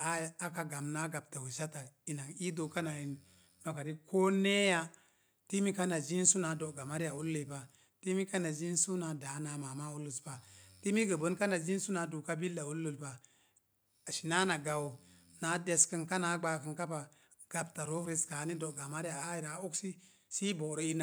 aai aka gamn na gapta wessat tak ina n ii dookan aa eni. Noka riik koo ne̱e̱ya timi kana zinsu naa do'gamariya ulləi pa, timi kana zinsu naa daa naa maama a ulləz pa. Timi gəbən kanaa zinsu naa duuka billa ulləl pa, sənaa na gau naa deskənka naa gbaakənka pa, gapta root reskaa ni do̱'gamariya aarə a oksi si i bo̱rə ina